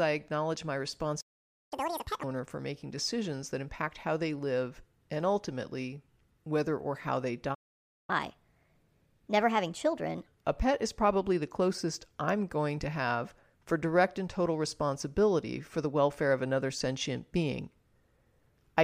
I acknowledge my responsibility as a pet owner for making decisions that impact how they live and ultimately whether or how they die. Never having children, a pet is probably the closest I'm going to have for direct and total responsibility for the welfare of another sentient being. I